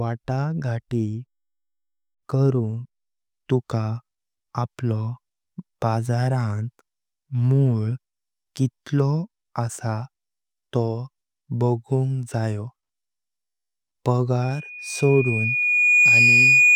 वाटाघाटी करून तुका अपलो बाजारान मोलें कितलो आसा तो पगुंग जावो, पगार सोडून आणि